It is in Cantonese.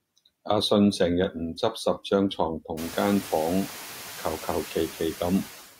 阿信成日唔執拾張床同間房澩澩嫪嫪咁